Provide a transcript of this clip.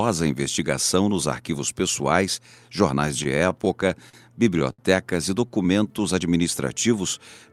investigação nos arquivos pessoais, jornais de época, bibliotecas e documentos administrativos